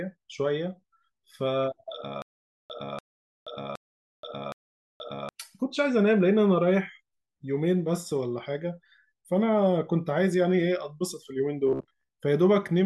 شويه فوقتها كنتش عايز انام لان انا رايح يومين بس ولا حاجه فانا كنت عايز يعني ايه اتبسط في اليومين دول فيا دوبك نمت